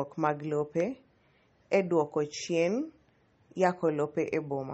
mag lope eduoko chien yako lope eboma.